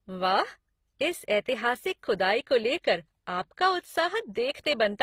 वाह, इस ऐतिहासिक खुदाई को लेकर आपका उत्साह देखते बनता